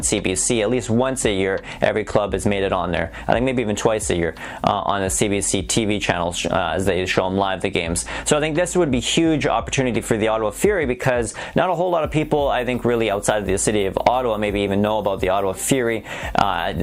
CBC. At least once a year, every club has made it on there. I think maybe even twice a year uh, on the CBC TV channel uh, as they show them live the games. So I think this would be huge opportunity for the Ottawa Fury because not a whole lot of people, I think, really outside of the city of Ottawa maybe even know about the Ottawa Fury. Uh,